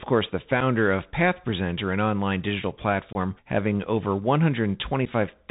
course, the founder of Path Presenter, an online digital platform having over 125,000